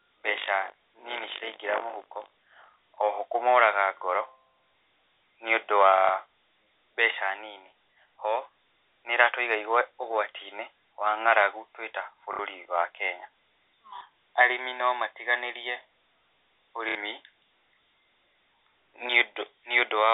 mbeca nini ciraingĩra mũhuko, oho kũmoraga ngoro, nĩ ũndũ wa mbeca nini. Ho, nĩ ĩratuiga ũgwati-inĩ wa ng'aragu twĩ ta bũrũri wa Kenya. Arĩmi no matiganĩrie ũrĩmi, nĩ ũndũ nĩ ũndũ wa